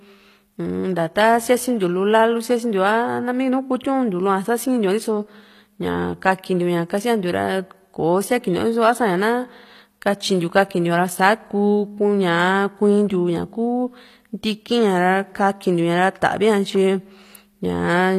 u´u nta ta siasíntiu lu lali síasintiu a nami nu kutiuntiu lu´a sá sintiu´a riso ña kaintiu ña kasíntiu ra ko siakintiu´a riso ása ña natyintiu kakintiu´a ra sa kuu ña kuíntiu ñá kú ntiki ña ra kaintiu ña ra tavi´a tyi ñaa